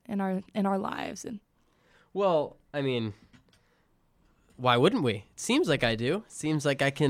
in our in our lives and Well, I mean, why wouldn't we? It seems like I do. It seems like I can.